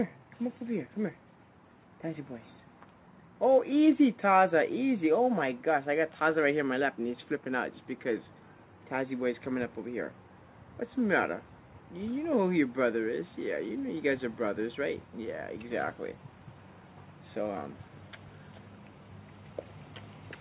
here. Come up over here. Come here. Tazzy boys. Oh, easy, Taza. Easy. Oh, my gosh. I got Taza right here in my lap, and he's flipping out just because Tazzy boy is coming up over here. What's the matter? You, you know who your brother is. Yeah, you know you guys are brothers, right? Yeah, exactly. So, um...